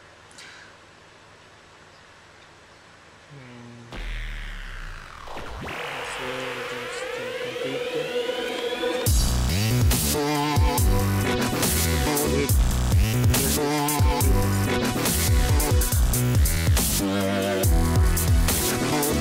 Yeah. Hmm,